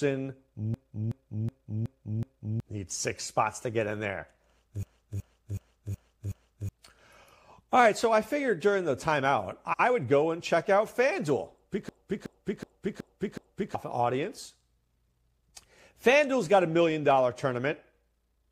Moy. Need six spots to get in there. All right, so I figured during the timeout, I would go and check out FanDuel because audience. FanDuel's got a million dollar tournament.